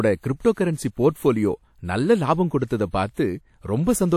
cryptocurrency portfolio நல்ல லாபம் கொடுத்தத பார்த்து ரொம்ப